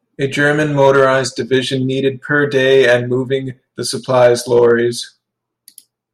A German motorised division needed per day and moving the supplies lorries.